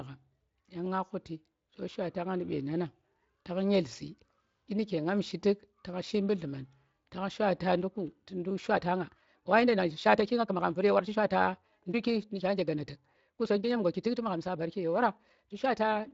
magham, nga ghuti to shwata nga nu̱ mɓenanang tang nyil si ɗyi nu̱ke ngam shi tu̱k tang shi mɓu̱ lhu̱man tang shwata nɗu̱uku̱ tu nɗu̱k shwata nga wa yanda nga shwata ki nga tu̱ magham vu̱r ye wara tu̱ shwata nɗu̱ki nu̱ kya nje gaana tu̱k, Qusonggi nyem gwaki tu̱k tu̱ magham sa barke ye wara, tu̱ shwata